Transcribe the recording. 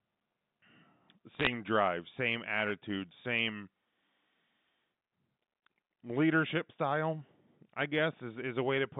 same drive, same attitude, same leadership style, I guess is, is a way to put